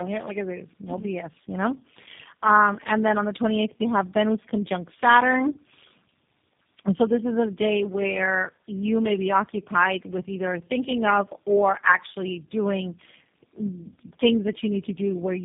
it like it is. No mm-hmm. BS, you know? Um, and then on the 28th, we have Venus conjunct Saturn. So, this is a day where you may be occupied with either thinking of or actually doing things that you need to do where